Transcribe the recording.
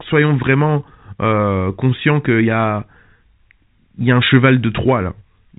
soyons vraiment euh, conscients qu'il y a, il y a un cheval de Troie là.